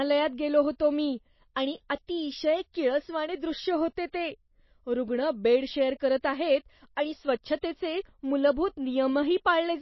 गेलो होतो मी आणि अतिशय किळसवाणे दृश्य होते ते. रुग्ण बेड शेअर करत आहेत आणि स्वच्छतेचे मूलभूत नियमही पाळले